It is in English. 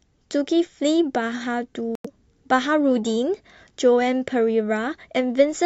Zulkifli Baharudin Joan Pereira and Vincent